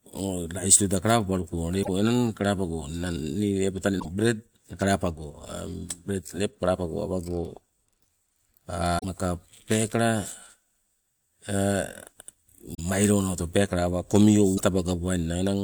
lais loida kalapabaluko lepo enang kalapago ninang nii lepo taneno enang bread kalapago, bread lepo kalapago awago maka pekala milo nawato pekala pakumio taba gawabainna. Enang